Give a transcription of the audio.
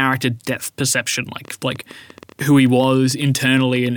character depth perception, like like who he was internally and